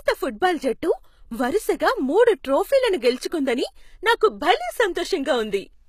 Football జట్టు వరుసగా మూడు ట్రోఫీలను గెలుచుకుందని నాకు భలే సంతోషంగా ఉంది.